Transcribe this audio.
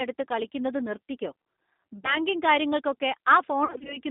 എടുത്ത് കളിക്കുന്നത് നിർത്തിക്കോ. ബാങ്കിങ് കാര്യങ്ങൾക്കു ഒക്കെ ആ ഫോൺ ഉപയോഗിക്കുന്നതാ